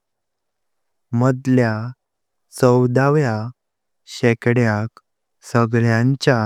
मध्याव्या चौदावे शेकड्याक सगळ्यांच